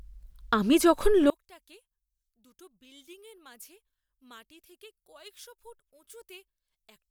আমি যখন লোকটাকে দুটো বিল্ডিংয়ের মাঝে মাটি থেকে কয়েকশো ফুট উঁচুতে একটা